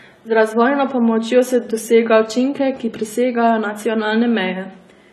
Z razvojno pomočjo se dosega učinke, ki presegajo nacionalne meje.